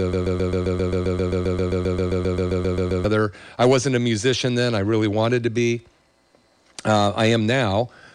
together. I wasn't a musician then; I really wanted to be. Uh, I am now.